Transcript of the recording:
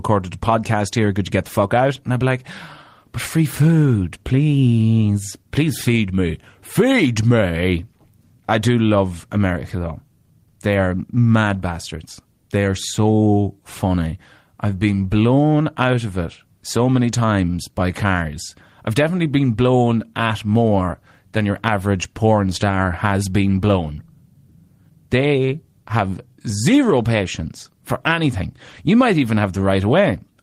recorded a podcast here. Could you get the fuck out? And I'd be like, but free food, please. Please feed me. Feed me! I do love America though. They are mad bastards. They are so funny. I've been blown out of it so many times by cars. I've definitely been blown at more than your average porn star has been blown. They have zero patience for anything. You might even have the right way